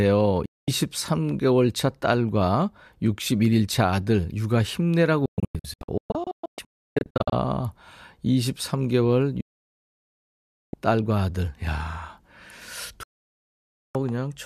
23개월 차 딸과 61일 차 아들 육아 힘내라고 응원해 주세요. 우와 힘드시겠다. 23개월 딸과 아들. 야. 그냥